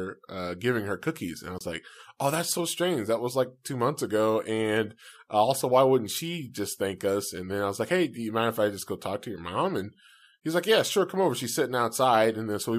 uh, giving her cookies. And I was like, oh, that's so strange. That was like two months ago. And uh, also, why wouldn't she just thank us? And then I was like, hey, do you mind if I just go talk to your mom? And he's like, yeah, sure, come over. She's sitting outside. And then so we